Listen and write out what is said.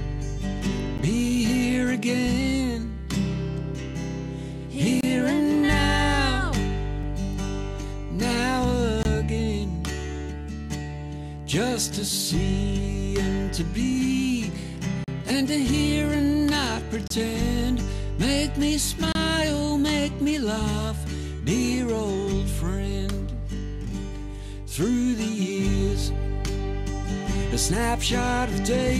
be here again. Here and now, now again. Just to see and to be, and to hear and not pretend. Make me smile, make me laugh, dear old friend. Through the snapshot of